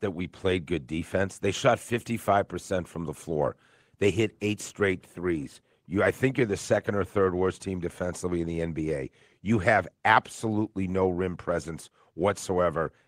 that we played good defense. They shot 55 percent from the floor. They hit eight straight threes. You, I think you're the second or third worst team defensively in the NBA. You have absolutely no rim presence whatsoever